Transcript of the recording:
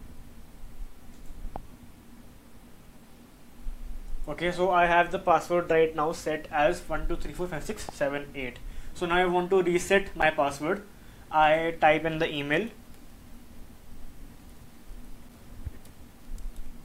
okay so I have the password right now set as 12345678 so now I want to reset my password I type in the email